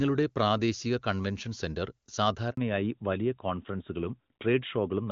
നിങ്ങളുടെ പ്രാദേശിക convention centre സാധാരണയായി വലിയ കോൺഫറൻസുകളും ട്രേഡ് ഷോകളും